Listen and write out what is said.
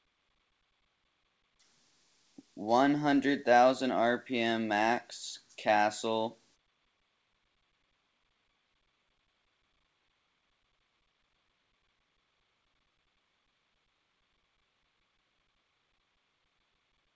One hundred thousand RPM max castle